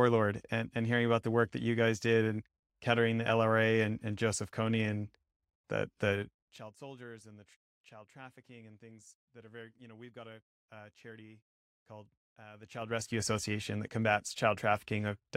Warlord, and, and hearing about the work that you guys did and countering the LRA and, and Joseph Kony and the, the child soldiers and the tr- child trafficking and things that are very, you know, we've got a a uh, charity called uh, the Child Rescue Association that combats child trafficking. I've